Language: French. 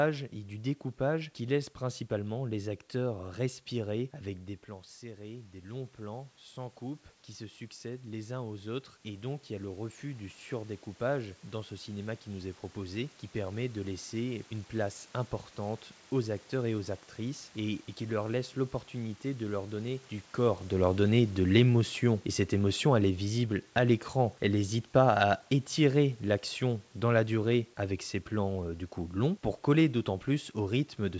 et du découpage qui laisse principalement les acteurs respirer avec des plans serrés, des longs plans, sans coupe, qui se succèdent les uns aux autres, et donc il y a le refus du surdécoupage dans ce cinéma qui nous est proposé, qui permet de laisser une place importante aux acteurs et aux actrices et, qui leur laisse l'opportunité de leur donner du corps, de leur donner de l'émotion. Et cette émotion, elle est visible à l'écran. Elle n'hésite pas à étirer l'action dans la durée avec ses plans euh, du coup longs pour coller d'autant plus au rythme de